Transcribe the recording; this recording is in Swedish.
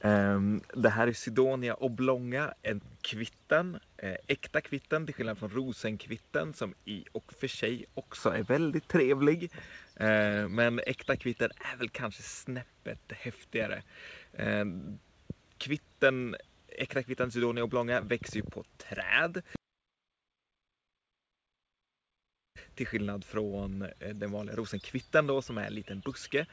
Ehm, det här är Sidonia oblonga, en kvitten, eh, äkta kvitten till skillnad från rosenkvitten som i och för sig också är väldigt trevlig. Ehm, men äkta kvitten är väl kanske snäppet häftigare. Ehm, kvitten, äkta kvitten Sidonia oblonga växer ju på träd. Till skillnad från eh, den vanliga rosenkvitten då som är en liten buske.